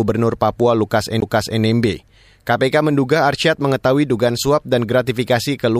Gubernur Papua Lukas NMB. KPK menduga Arsyad mengetahui dugaan suap dan gratifikasi ke